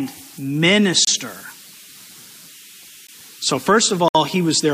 minister. So, first of all, he was their